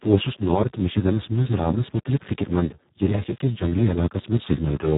بہٕ اوسس نارتھ مشیگنس منٛز راونس مٗتعلق فِكر مند ییٚلہ اسہ أکس جنگلی علاقس منٛز سِگنل رٲو ۔